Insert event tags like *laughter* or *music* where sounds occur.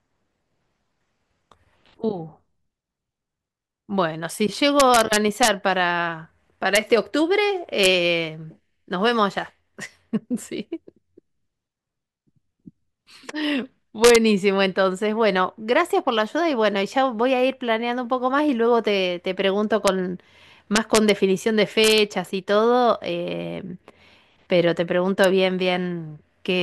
Uh. Bueno, si llego a organizar para, para este octubre, eh, nos vemos allá. *laughs* Sí. Buenísimo, entonces. Bueno, gracias por la ayuda y bueno, y ya voy a ir planeando un poco más y luego te, te pregunto con más con definición de fechas y todo, eh, pero te pregunto bien, bien